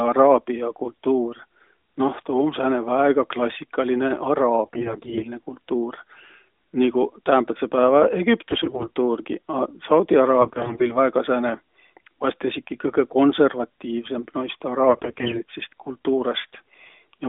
Saudi-Araabia kultuur, noh tuu um sääne väega klassikaline araabiakiilne kultuur niguq täämbädse päävä Egüptüse kultuurgi. A Saudi-Araabi um vaest esiki kõgõ konsõrvatiivsõmb noist araabiakeelitsist kultuurõst ja